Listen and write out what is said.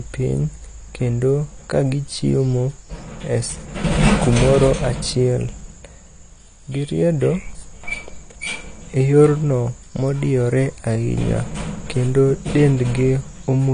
piny kendo kagichiemo e kumoro achiel. Giriedo e yorno modiyore ahinya kendo dendgi